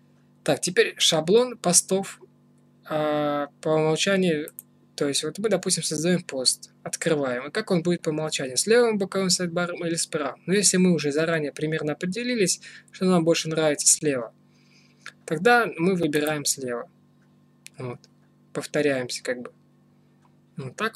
Так, теперь шаблон постов э, по умолчанию. То есть, вот мы, допустим, создаем пост, открываем. И как он будет по умолчанию? С левым боковым сайдбаром или справа? Но ну, если мы уже заранее примерно определились, что нам больше нравится слева, тогда мы выбираем слева. Вот. Повторяемся как бы. Вот ну, так